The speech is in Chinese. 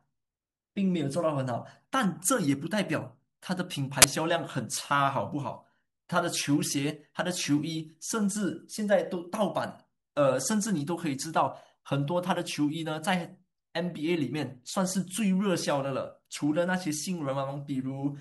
并没有做到很好，但这也不代表他的品牌销量很差，好不好？他的球鞋、他的球衣，甚至现在都盗版。呃，甚至你都可以知道，很多他的球衣呢，在 NBA 里面算是最热销的了。除了那些新人王，比如